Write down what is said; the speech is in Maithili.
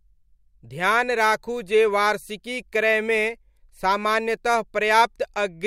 ध्यान राखू जे वार्षिकी क्रयमे सामान्यतः पर्याप्त अग्रिम